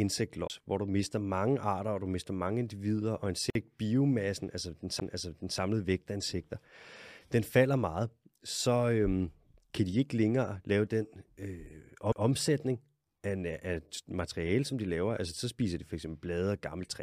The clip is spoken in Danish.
insect loss, hvor du mister mange arter, og du mister mange individer, og insektbiomassen, altså den samlede vægt af insekter, den falder meget, så øhm, kan de ikke længere lave den øh, omsætning af, af materiale, som de laver. Altså så spiser de eksempel blade og gammelt træ